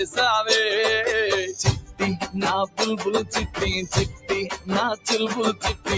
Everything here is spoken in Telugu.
చేసావే చిట్టి నా బుల్బుల్ చిట్టి చిట్టి నా చిల్బుల్ చిట్టి